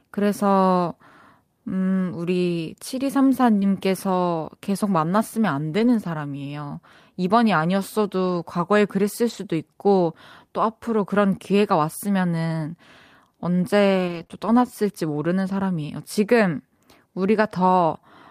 그래서, 음, 우리 7234님께서 계속 만났으면 안 되는 사람이에요. 이번이 아니었어도 과거에 그랬을 수도 있고, 또 앞으로 그런 기회가 왔으면은 언제 또 떠났을지 모르는 사람이에요. 지금 우리가 더